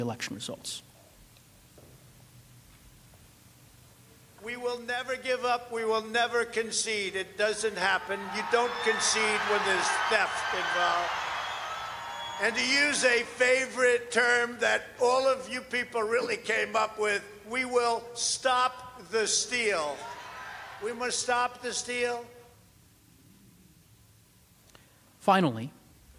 election results. We will never give up. We will never concede. It doesn't happen. You don't concede when there's theft involved. And to use a favorite term that all of you people really came up with, we will stop the steal. We must stop the steal. Finally,